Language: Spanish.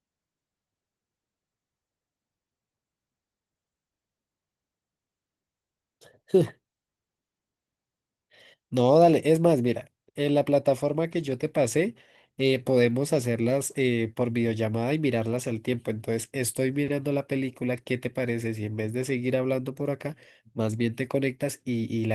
No, dale, es más, mira, en la plataforma que yo te pasé, eh, podemos hacerlas eh, por videollamada y mirarlas al tiempo. Entonces, estoy mirando la película, ¿qué te parece si en vez de seguir hablando por acá, más bien te conectas y, y la